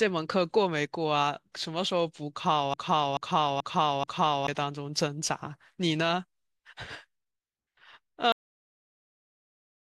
这门课过没过啊，什么时候补考啊，业当中挣扎。你呢？嗯，